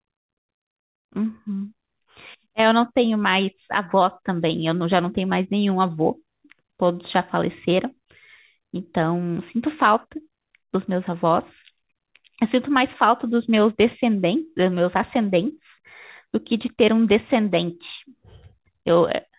Hum. É, Eu não tenho mais avós também. Eu não- já não tenho mais nenhum avô. Todos já faleceram. Então, sinto falta dos meus avós. Eu sinto mais falta dos meus descendentes, dos meus ascendentes, do que de ter um descendente. Eu,